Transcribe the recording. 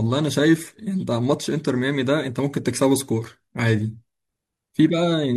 والله انا شايف انت ماتش انتر ميامي ده انت ممكن تكسبه سكور عادي في بقى يعني